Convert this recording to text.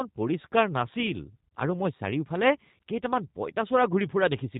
পৰিষ্কাৰ নাছিল আৰু মই চাৰিওফালে কেইটামান পঁইতাচোৰা ঘূৰি ফুৰা দেখিছিলোঁ